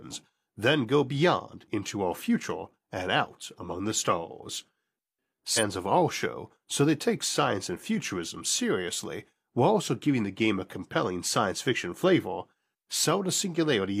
then go beyond into our future and out among the stars. Cell fans of our show, so they take science and futurism seriously, while also giving the game a compelling science fiction flavor. Cell to Singularity